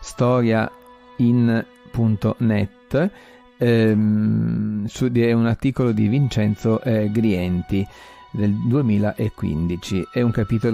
www.storiain.net, ehm, su, è un articolo di Vincenzo eh, Grienti del 2015. È un capitolo,